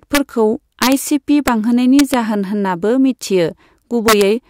स्टेर'यडफोरखौ आइसिपि बांहोनायनि जाहोन होननाबो मिथियो, गुबैयै